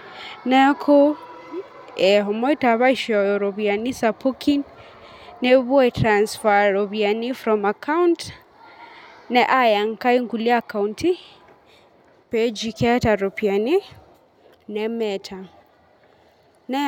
neakubeshomoita apa ishooyo ropiyani sapukin nepuo ai transfer ropiyani from account ya aya enkae neemeeta ropiyani.